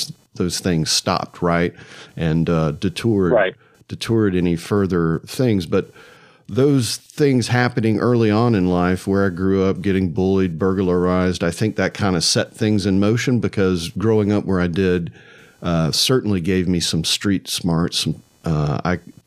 those things stopped, right, and uh, detoured right. detoured any further things. But those things happening early on in life, where I grew up, getting bullied, burglarized, I think that kind of set things in motion because growing up where I did uh, certainly gave me some street smarts. uh, I